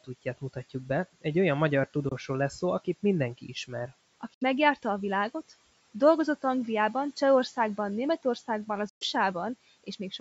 életútját mutatjuk be, egy olyan magyar tudósról lesz szó, akit mindenki ismer. Aki megjárta a világot, dolgozott Angliában, Csehországban, Németországban, az USA-ban és még sok